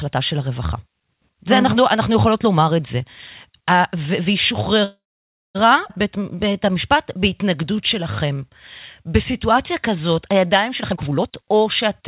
ההחלטה של הרווחה. זה אנחנו, אנחנו יכולות לומר את זה. והיא שוחררה בית, בית המשפט בהתנגדות שלכם. בסיטואציה כזאת, הידיים שלכם כבולות, או שאתם